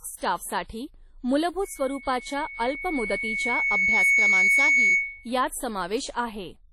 स्टाफसाठी मूलभूत स्वरूपाच्या अल्प मुदतीच्या अभ्यासक्रमांचाही यात समावेश आहे.